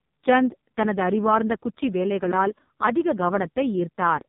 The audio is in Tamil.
சந்த் தனது அறிவார்ந்த குச்சி வேலைகளால் அதிக கவனத்தை ஈர்த்தார்.